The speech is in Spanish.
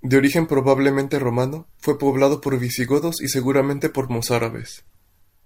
De origen probablemente romano, fue poblado por visigodos y seguramente por mozárabes.